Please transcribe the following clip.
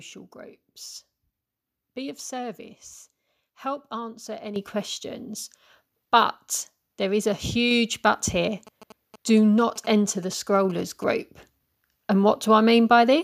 groups. Be of service, help answer any questions, but there is a huge but here. Do not enter the scrollers group. And what do I mean by